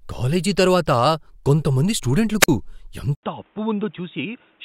college తర్వాత కొంతమంది స్టూడెంట్లకు ఎంత అప్పు ఉందో చూసి